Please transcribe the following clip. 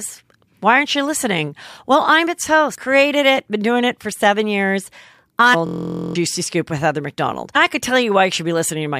is? Why aren't you listening? Well, I'm its host, created it, been doing it for seven years. I'm McDonald Juicy Scoop with Heather McDonald. Now, I could tell you why you should be listening to my